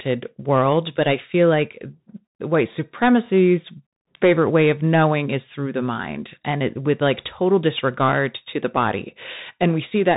world, but I feel like white supremacy's favorite way of knowing is through the mind and it with like total disregard to the body. And we see that